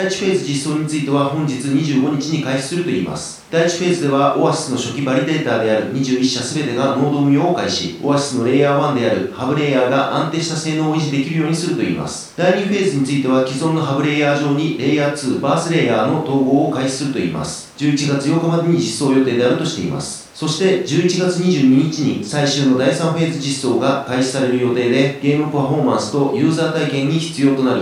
1フェーズ実装については本日25日に開始すると言います。第1フェーズでは、オアシスの初期バリデーターである21社すべてがノード運用を開始、オアシスのレイヤー1であるハブレイヤーが安定した性能を維持できるようにすると言います。第2フェーズズについては既存のハブレイヤー上にレイヤー2バースレイヤーの統合を開始すると言います。11月8日までに実装予定であるとしています。そして11月22日に最終の第3フェーズ実装が開始される予定で、ゲームパフォーマンスとユーザー体験に必要となる